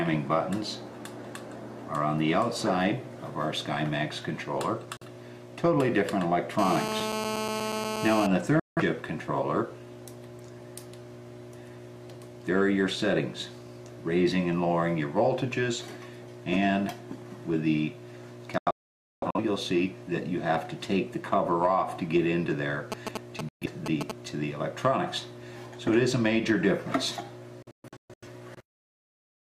buttons are on the outside of our SkyMax controller. Totally different electronics. Now on the therm chip controller, there are your settings, raising and lowering your voltages, and with the California model you'll see that you have to take the cover off to get into there to get the to the electronics. So it is a major difference.